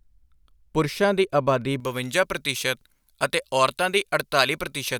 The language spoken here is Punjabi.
ਪੁਰਸ਼ਾਂ ਦੀ ਆਬਾਦੀ ਬਵੰਜਾ ਪ੍ਰਤੀਸ਼ਤ ਅਤੇ ਔਰਤਾਂ ਦੀ ਅੜਤਾਲੀ ਪ੍ਰਤੀਸ਼ਤ